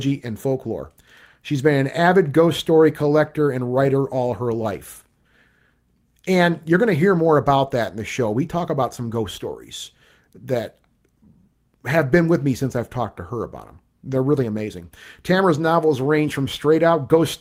and folklore. She's been an avid ghost story collector and writer all her life. And you're going to hear more about that in the show. We talk about some ghost stories that have been with me since I've talked to her about them. They're really amazing. Tamara's novels range from straight out ghost